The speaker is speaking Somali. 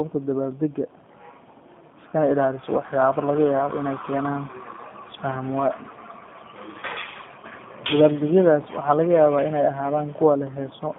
sababta dabbaal-degga, iskana ilaaliso waxyaabo laga yaabo in ay keenaan is-fahamwaa. Dabbaal-degyadaas waxaa laga yaabaa in ay ahaadaan kuwa leh heeso,